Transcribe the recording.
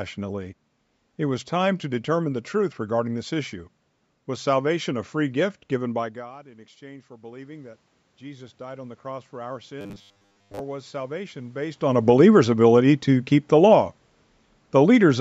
passionately. It was time to determine the truth regarding this issue. Was salvation a free gift given by God in exchange for believing that Jesus died on the cross for our sins? Or was salvation based on a believer's ability to keep the law? the leaders